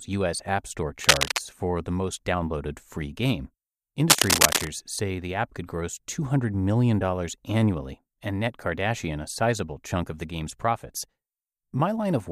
US App Store charts for the most downloaded free game. Industry watchers say the app could gross $200 million annually and net Kardashian a sizable chunk of the game's profits my line of